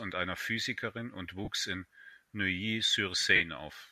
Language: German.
und einer Physikerin und wuchs in Neuilly-sur-Seine auf.